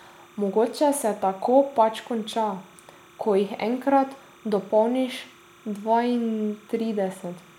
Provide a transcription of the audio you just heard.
Mogoče se tako pač konča, ko jih enkrat dopolniš dvaintrideset.